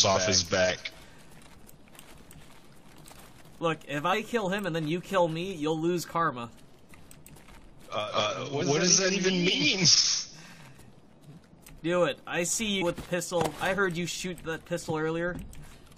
off his back. Look, if I kill him and then you kill me, you'll lose karma. Uh, uh, what, what that does that, even mean? Do it. I see you with the pistol. I heard you shoot that pistol earlier.